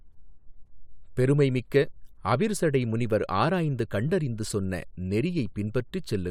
பெருமை மிக்க அவிர்சடை முனிவர் ஆராய்ந்து கண்டறிந்து சொன்ன நெறியைப் பின்பற்றிச்